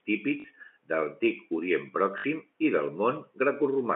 típics d'Antic Orient Pròxim i del Món grecoromà.